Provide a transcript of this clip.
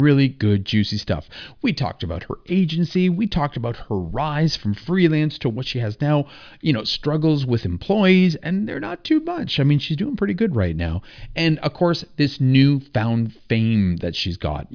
really good, juicy stuff. We talked about her agency, we talked about her rise from freelance to what she has now, you know, struggles with employees, and they're not too much. I mean, she's doing pretty good right now. And of course, this newfound fame that she's got,